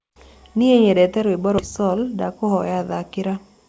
nie nyendete rwĩmbo sol ndakũhoya thakĩra